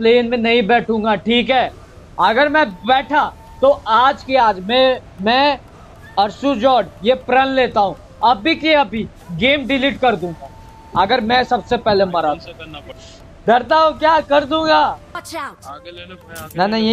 plane में नहीं बैठूंगा ठीक है अगर मैं बैठा तो आज की आज मैं मैं अर्शु जॉर्ड ये प्रण लेता हूँ अभी के अभी गेम डिलीट कर दूंगा अगर मैं सबसे पहले मरा डरता हूँ क्या कर दूंगा ना ना